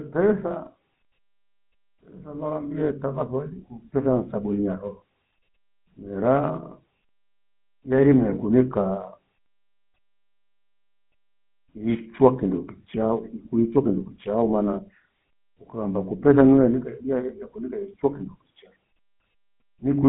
pesa, pesa thavambie tavatholi, mpesa ni sabuni ya roho. Meraa, yaherima nikunikaa ichwaa kindo kichaa ikwicha kindo kichaa umaana, ukamba kupesa niwe endika ija hia igwe yakunika icho kicho kindo kichaa. Nikuyu